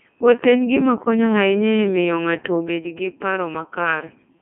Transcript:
Wuoth en gima konyo ahinya e miyo ng'ato obed gi paro makare.